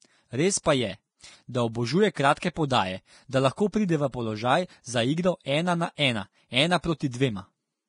Res pa je, da obožuje kratke podaje, da lahko pride v položaj za igro ena na ena, ena proti dvema.